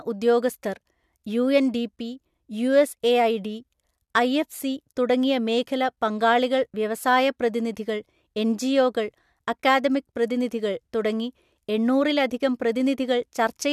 ഉദ്യോഗസ്ഥർ UNDP, USAID, IFC തുടങ്ങിയ മേഖല പങ്കാളികൾ വ്യവസായ പ്രതിനിധികൾ എൻജിഒകൾ അക്കാദമിക് പ്രതിനിധികൾ തുടങ്ങി എണ്ണൂറിലധികം പ്രതിനിധികൾ ചർച്ചയിൽ